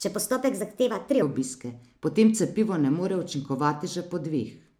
Če postopek zahteva tri obiske, potem cepivo ne more učinkovati že po dveh.